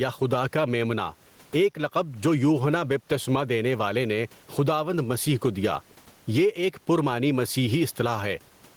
یا خدا کا میمنہ ایک لقب جو یوحنا بپتسمہ دینے والے نے خداوند مسیح کو دیا یہ ایک پُر معنی مسیحی اصطلاح ہے